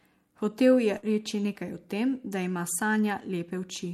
Hotel je reči nekaj o tem, da ima Sanja lepe oči.